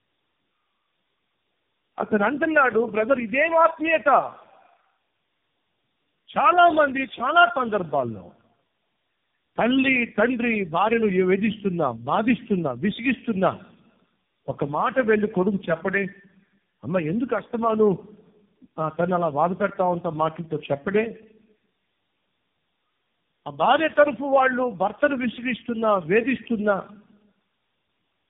అతను అంటున్నాడు బ్రదర్ ఇదేం ఆత్మీయత చాలామంది చాలా సందర్భాల్లో తల్లి తండ్రి భార్యను వేధిస్తున్నా బాధిస్తున్నా విసిగిస్తున్నా ఒక మాట వెళ్ళి కొడుకు చెప్పడే అమ్మ ఎందుకు అస్తమాను తను అలా బాధ పెడతా ఉంటాం మాటలతో చెప్పడే ఆ భార్య తరఫు వాళ్ళు భర్తను విసిగిస్తున్నా వేధిస్తున్నా